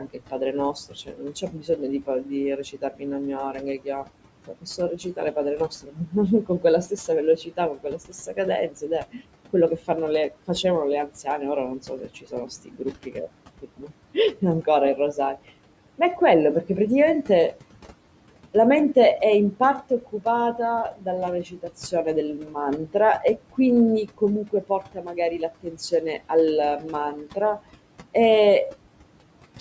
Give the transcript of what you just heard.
anche il Padre Nostro, cioè non c'è bisogno di, pa- di recitarmi in mia Orenge, cioè posso recitare Padre Nostro con quella stessa velocità, con quella stessa cadenza, ed è quello che fanno le- facevano le anziane, ora non so se ci sono sti gruppi che recitano ancora il rosario, ma è quello, perché praticamente la mente è in parte occupata dalla recitazione del mantra e quindi comunque porta magari l'attenzione al mantra e,